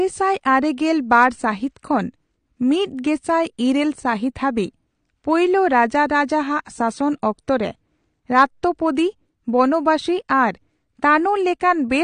ᱟᱨᱮᱥᱟᱭ ᱟᱨᱮᱜᱮᱞ ᱵᱟᱨ ᱥᱟᱹᱦᱤᱛ ᱠᱷᱚᱱ ᱢᱤᱛ ᱜᱮᱥᱟᱭ ᱤᱨᱟᱹᱞ ᱥᱟᱹᱦᱤᱛ ᱦᱟᱹᱵᱤᱡ ᱯᱳᱭᱞᱳ ᱨᱟᱡᱟᱨᱟᱡᱟ ᱟᱜ ᱥᱟᱥᱚᱱ ᱚᱠᱛᱚ ᱨᱮ, ᱨᱟᱛᱛᱮᱯᱚᱫᱤ, ᱵᱚᱱᱚᱵᱟᱥᱤ ᱟᱨ ᱛᱟᱱᱳᱨ ᱞᱮᱠᱟᱱ